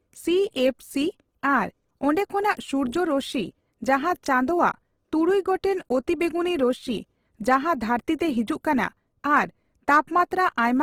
CFC ᱟᱨ ᱚᱸᱰᱮ ᱠᱷᱚᱱᱟᱜ ᱥᱩᱨᱡᱚ ᱨᱚᱥᱥᱤ ᱡᱟᱦᱟᱸ ᱪᱟᱸᱫᱚᱣᱟᱜ ᱛᱩᱨᱩᱭ ᱜᱚᱴᱮᱱ ᱚᱛᱤᱵᱮᱜᱩᱱᱤ ᱨᱚᱥᱥᱤ ᱡᱟᱦᱟ ᱫᱷᱟᱹᱨᱛᱤᱛᱮ ᱦᱤᱡᱩᱜ ᱠᱟᱱᱟ ᱟᱨ ᱛᱟᱯᱢᱟᱛᱨᱟ